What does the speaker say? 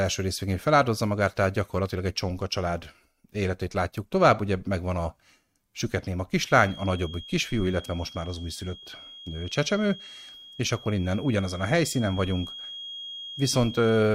első rész végén feláldozza magát, tehát gyakorlatilag egy csonka család életét látjuk tovább. Ugye megvan a süketném a kislány, a nagyobbik kisfiú, illetve most már az újszülött nő csecsemő, és akkor innen ugyanazon a helyszínen vagyunk. Viszont